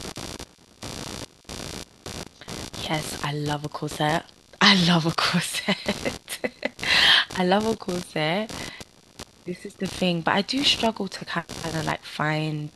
Yes, I love a corset. I love a corset. I love a corset. This is the thing, but I do struggle to kind of like find,